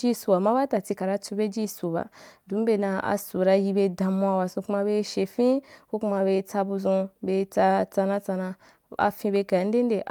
so amma tatì kana tsunwe ji so ba, don be dan aso ra yibe damuwa, wanzun kuma bei shefin’i, ko kuma bei tsabu zun be tsaa tsana tsana, afem be kai ndemden,